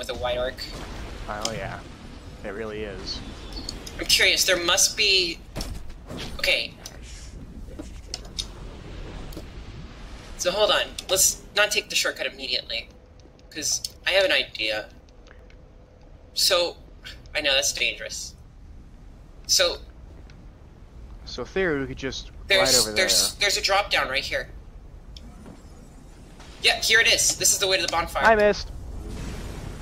with a wide arc. Oh, yeah. It really is. I'm curious. There must be... Okay, So hold on. Let's not take the shortcut immediately. Because I have an idea. So, I know that's dangerous. So. So theory, we could just there's, right over there's, there. There's a drop down right here. Yeah, here it is. This is the way to the bonfire. I missed.